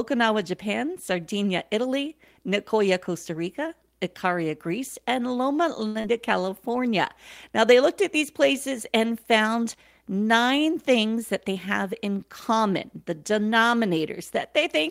Okinawa, Japan, Sardinia, Italy, Nicoya, Costa Rica, Icaria, Greece, and Loma Linda, California. Now, they looked at these places and found nine things that they have in common, the denominators that they think